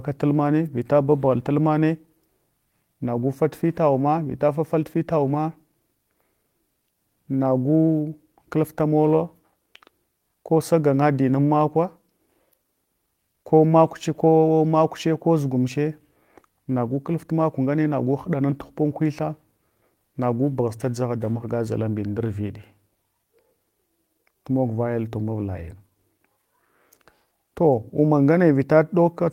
tul mane, vita babughal lulmane, nagu fat fita umma vita fafal tu fita umma, nagu klafta molo, ko saganinga dinan makwa, ko makuche ko zugumche nagu klaff ma ku ngane nagu nɗanat hupan klaft ma ku ngane nagu hɗant hupan kwitha nagu ɓughasta dzagha da mahgu zalambun ndarviɗ tuma vayal tuma avlayin. To umma ngane vita tuɗaukat